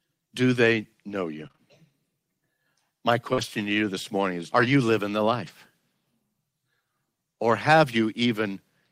Do they know you? My question to you this morning is Are you living the life? Or have you even